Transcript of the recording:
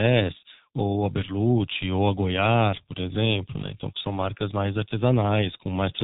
Hermès, ou a Berluti, ou a Goiar, por exemplo, né? Então, que são marcas mais artesanais, com mais